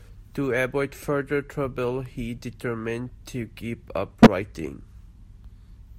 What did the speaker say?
To avoid further trouble, he determined to give up writing.